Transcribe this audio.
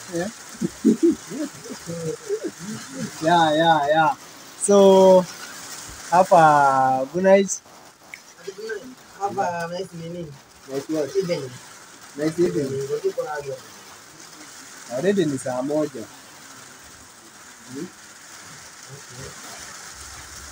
yeah. yeah, yeah, yeah. So have a good night. Have a nice evening. Nice what? Evening. Nice evening. Already ni saa moja. Hmm?